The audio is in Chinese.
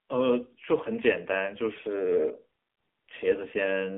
呃，就很简单，就是茄子先